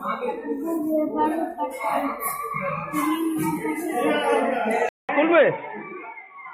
school में